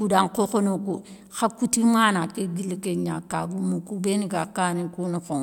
da nkhokhono kou kha kouti mana ké guili ké gna ka goumou kou béni ga kani kou nokhoŋa